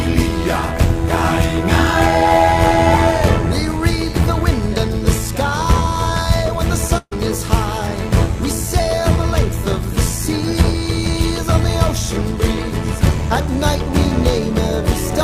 ocean breeze. At night we name every